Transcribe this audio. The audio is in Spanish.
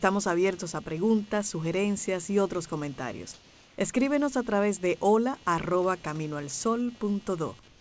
estamos abiertos a preguntas, sugerencias y otros comentarios. Escríbenos a través de hola